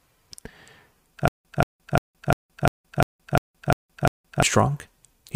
strong. You